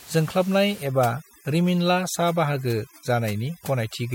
जोंख्लाबनाय एबा रिमिनला सा बाहागो जानायनि गनायथि